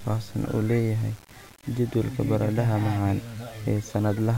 faahfaahsan u leeyahay jadwalka baradhada macaan ee sannadlaha